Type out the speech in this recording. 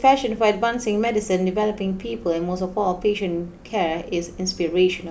passion for advancing medicine developing people and most of all patient care is inspirational